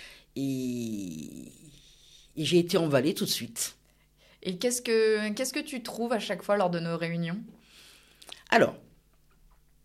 Et, j'ai été emballée tout de suite. Et quest que, qu'est-ce que tu trouves à chaque fois lors de nos réunions Alors,